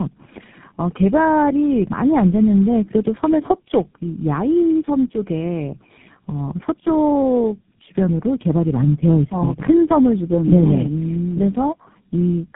어, 개발이 많이 안 됐는데 그래도 섬의 서쪽 이 야이 섬 쪽에 어, 서쪽 주변으로 개발이 많이 되어 있습니다. 어, 큰 섬을 주변으로. 네네. 음. 그래서 이큰섬